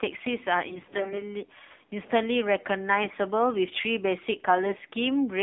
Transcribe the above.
taxis are instantly recognisable with three basic colour scheme